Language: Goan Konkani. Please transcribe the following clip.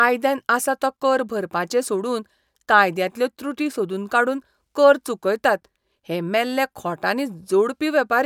कायद्यान आसा तो कर भरपाचें सोडून कायद्यांतल्यो त्रुटी सोदून काडून कर चुकयतात हे मेल्ले खोटांनी जोडपी वेपारी!